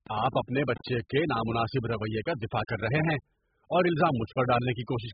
آپ اپنے بچے کے نامناسب رویے کا دفاع کر رہے ہیں اور الزام مجھ پر ڈالنے کی کوشش